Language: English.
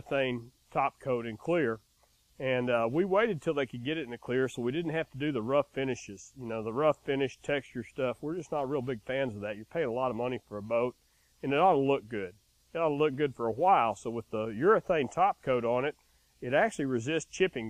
urethane top coat in clear. And uh, we waited till they could get it in the clear so we didn't have to do the rough finishes. You know, the rough finish texture stuff, we're just not real big fans of that. You're paying a lot of money for a boat and it ought to look good. It ought to look good for a while. So with the urethane top coat on it, it actually resists chipping